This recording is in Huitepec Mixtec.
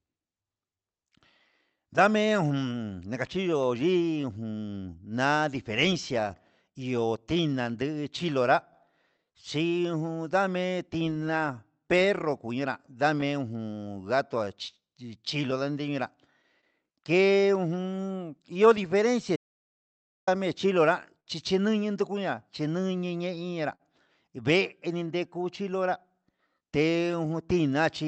Ndame jun ndekachina yi'i jun na'a diferencia iho tiná yee chinro ya'a chiun ndame tiná, perro ku yinra ndame'e ujun gato chinro nachinra ke ujun iho diferencia ndame eyinro nda'a chichineya nduku iña chiniyu ndainrá, ndenindeku chinrola ndejun china